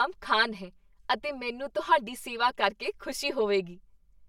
ਖਾਨ ਹੈ ਅਤੇ ਮੈਨੂੰ ਤੁਹਾਡੀ ਸੇਵਾ ਕਰਕੇ ਖੁਸ਼ੀ ਹੋਵੇਗੀ ।